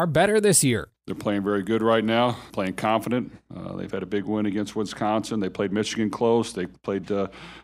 better this year. They're playing very good right now, playing confident. Uh, they've had a big win against Wisconsin. They played Michigan close. They played uh,